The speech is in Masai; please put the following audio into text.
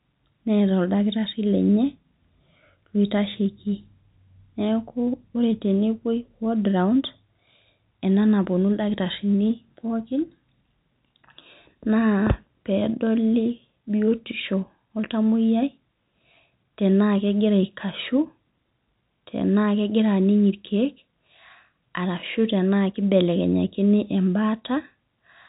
neeta oldakitari lenye oitasheki neaku ore enepoi ema nappnu ldakitarini pooki pedoli biotisho oltamoyiai tena kegira aikashu tanaa kegira aning irkiek anaa kibelekenyakini enduata